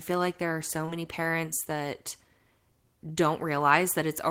feel like there are so many parents that don't realize that it's